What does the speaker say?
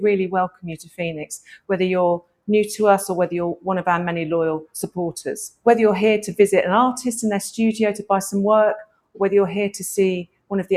really welcome you to Phoenix, whether you're new to us or whether you're one of our many loyal supporters. Whether you're here to visit an artist in their studio to buy some work, or whether you're here to see one of the